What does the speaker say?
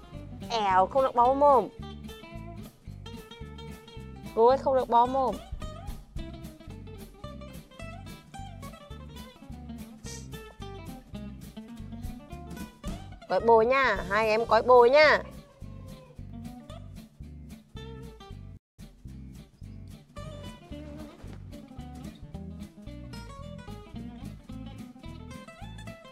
ẻo không được bó mồm cô ấy không được bó mồm Cói bồi nha, hai em cói bồi nha